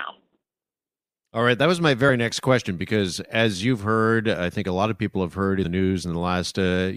now. All right, that was my very next question because as you've heard, I think a lot of people have heard in the news in the last uh,